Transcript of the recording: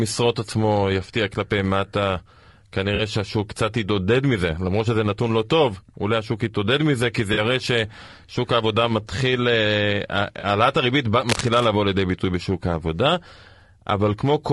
המשרות עצמו יפתיע כלפי מטה כנראה שהשוק קצת יתעודד מזה למרות שזה נתון לא טוב אולי השוק יתעודד מזה כי זה יראה ששוק העבודה מתחיל אה, העלאת הריבית מתחילה לבוא לידי ביטוי בשוק העבודה אבל כמו